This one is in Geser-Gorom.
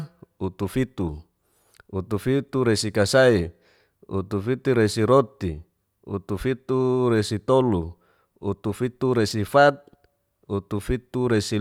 utufitu. utufituresikasai, utufituresiroti, utufituresitolu, utufituresifat, utufituresilim,